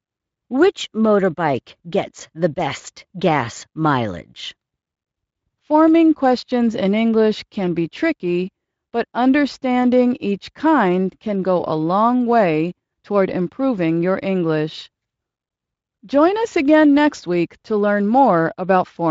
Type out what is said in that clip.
Which motorbike gets the best gas mileage? Forming questions in English can be tricky but understanding each kind can go a long way toward improving your English. Join us again next week to learn more about forming